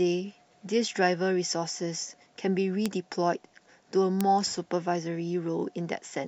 day these driver resources can be redeployed to a more supervisory role in that sense